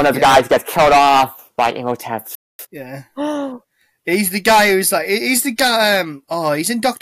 One of the yeah. guys gets killed off by Imhotep. Yeah. he's the guy who's like, he's the guy, um, oh, he's in Doctor